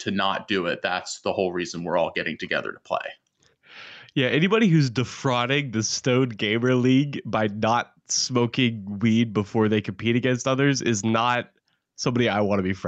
to not do it. That's the whole reason we're all getting together to play. Yeah, anybody who's defrauding the Stone Gamer League by not smoking weed before they compete against others is not somebody I want to be friends